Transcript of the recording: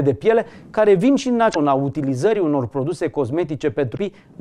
de piele care vin și în această zonă a utilizării unor produse cosmetice pentru copii